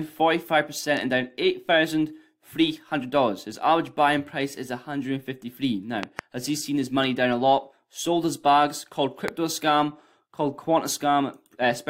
45% and down $8,300. His average buying price is 153. Now, as he's seen his money down a lot, sold his bags, called crypto scam, called a scam, uh, spread